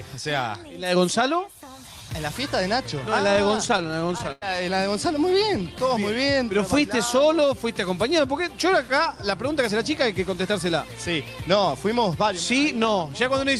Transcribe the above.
O sea, ¿En la de Gonzalo? ¿En la fiesta de Nacho? a la de ah, Gonzalo, en la de Gonzalo. en la de Gonzalo, muy bien. Todos muy bien. Pero fuiste solo, fuiste acompañado, porque yo acá la pregunta que hace la chica hay que contestársela. Sí. No, fuimos varios. Sí, no. Ya cuando uno